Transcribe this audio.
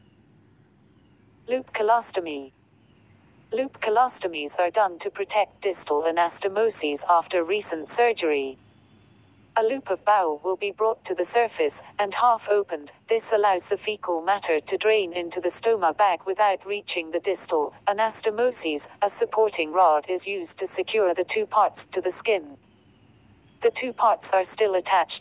Loop colostomy. Loop colostomies are done to protect distal anastomoses after recent surgery a loop of bowel will be brought to the surface and half opened. This allows the fecal matter to drain into the stoma bag without reaching the distal. Anastomosis, a supporting rod, is used to secure the two parts to the skin. The two parts are still attached